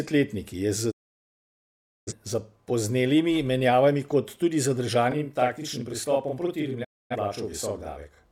je z zapoznelimi menjavami kot tudi zadržanim taktičnim pristopom proti Rimljanom plačal visok davek.